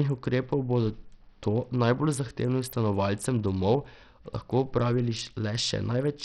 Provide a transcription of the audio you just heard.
ukrepov bodo to najbolj zahtevnim stanovalcem domov lahko opravili le še največ